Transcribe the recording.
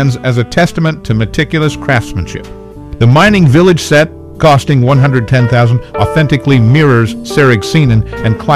as a testament to meticulous craftsmanship. The mining village set, costing 110,000, authentically mirrors Cerrig Ceinnen and